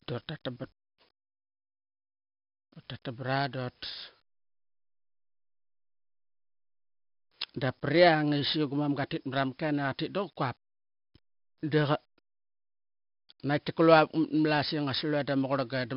Doratatabat ura tatabara dotas dap priang i saqi gumam katit mara ma kenayi siqi qatit dapukap deqa naqatika lua vat ma lasingas dama quranga lu ee dama